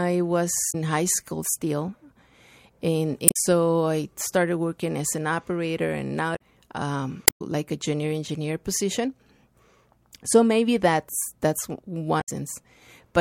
I was in high school still in So I started working as an operator and um, like a junior engineer position. So maybe that's that's one reasons.